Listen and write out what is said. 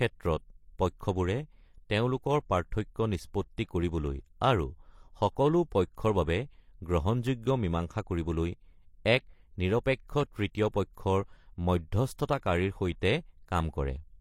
ক্ষেত্ৰত, পক্ষবোৰে তেওঁলোকৰ পাৰ্থক্য নিষ্পত্তি কৰিবলৈ আৰু সকলো পক্ষৰ বাবে গ্ৰহণযোগ্য মীমাংসা কৰিবলৈ এক নিৰপেক্ষ তৃতীয় পক্ষৰ মধ্যস্থতাকাৰীৰ সৈতে কাম কৰে।